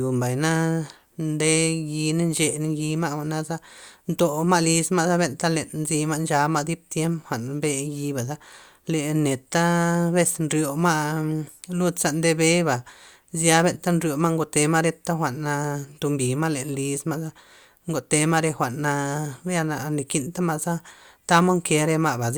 mbay nde yi na nche yi ma' jwa'naza nto'u ma' lisma'jwa'na benta ncha ma' len nzy ma' dib tiemp jwa'n be yi'baza, le leta' bes nryo ma'za lud za nde be'ba zya benta' nryo ma' ntema' reta jwa'n ntom bima' len lis ma'za ngote ma' re jwa'n ya nakinta ma' tamod nke re ma'ba